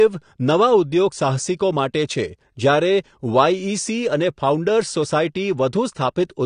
નવા ઉદ્યોગસાહસિકો માટે છે જ્યારે વાયઇસી અને ફાઉન્ડર્સ સોસાયટી વધુ સ્થાપિત